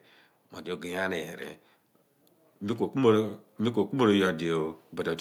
ogey aniirih. Mi ku kumoor onyodi kuolo